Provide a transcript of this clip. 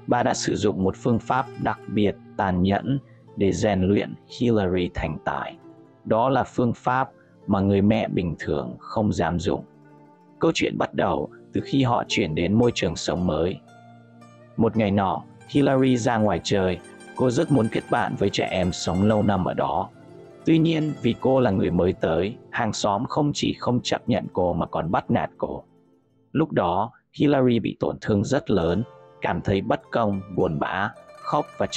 Bà đã sử dụng một phương pháp đặc biệt tàn nhẫn để rèn luyện Hillary thành tài. Đó là phương pháp mà người mẹ bình thường không dám dùng. Câu chuyện bắt đầu từ khi họ chuyển đến môi trường sống mới một ngày nọ, Hillary ra ngoài trời, cô rất muốn kết bạn với trẻ em sống lâu năm ở đó. Tuy nhiên, vì cô là người mới tới, hàng xóm không chỉ không chấp nhận cô mà còn bắt nạt cô. Lúc đó, Hillary bị tổn thương rất lớn, cảm thấy bất công, buồn bã, khóc và